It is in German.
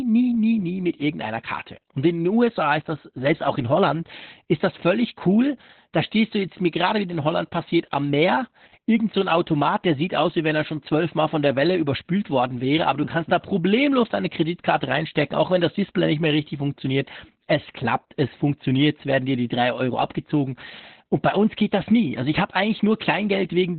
nie, nie, nie mit irgendeiner Karte. Und in den USA ist das, selbst auch in Holland, ist das völlig cool. Da stehst du jetzt mir gerade wie in Holland passiert am Meer. Irgend so ein Automat, der sieht aus, wie wenn er schon zwölfmal von der Welle überspült worden wäre. Aber du kannst da problemlos deine Kreditkarte reinstecken, auch wenn das Display nicht mehr richtig funktioniert. Es klappt, es funktioniert, es werden dir die drei Euro abgezogen. Und bei uns geht das nie. Also ich habe eigentlich nur Kleingeld wegen